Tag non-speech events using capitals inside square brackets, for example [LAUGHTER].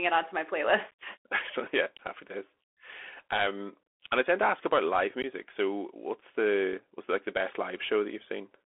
it onto my playlists [LAUGHS] so yeah happy days um and i tend to ask about live music so what's the what's like the best live show that you've seen